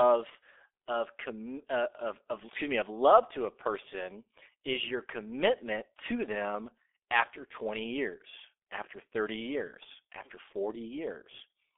of of com- uh, of of excuse me, of love to a person is your commitment to them after 20 years after 30 years, after 40 years.